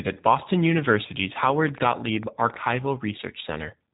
at Boston University's Howard Gotlieb Archival Research Center.